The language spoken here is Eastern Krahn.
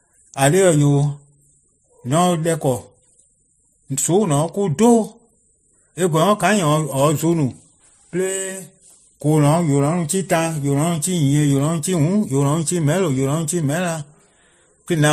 :eh :korn dhih-eh 'wee', :mor :on se deh 'ble, :soon :dao mo-: 'dhu, :eh gweh-a :ka nyor :or se-a zon no, 'de :koo: :yuh :ne-a 'o an no 'chuh+ taan, :yuh :ne-a 'o an no 'chuh+ nyieh, :yuh :ne-a 'o an no 'chuh+ :mm', :yuh :ne-a 'o an no 'chuh+ :meheh'lo:, :yuh :ne-a an no 'chuh+ :meheh'na, 'de :on